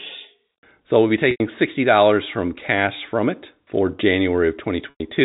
So we'll be taking $60 from cash from it for January of 2022.